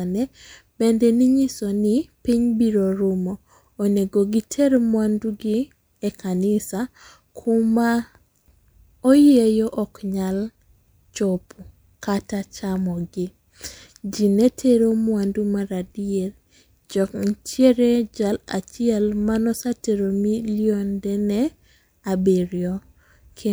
ne bende ne inyiso ni piny biro rumo onego gi ter mwandu gi e kanisa kuma oyieyo ok nyal chopo kata chamo gi. Ji ne tero mwandu mar adier, nitiere jal achiel mano osetero ne milionde ne abirio